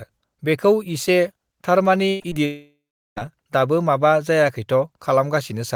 बेखौ इसे uhh थारमानि इदिद(edit) दाबो माबा जायाखैथ' खालाम गासिनो